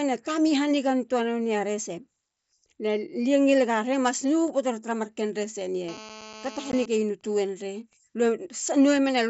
mene tami hanigan toana. nonei arese. lie ngilega are mas no hobotor. tara marken rese eni. e kato hanigeyenu tuenrei. lue no mena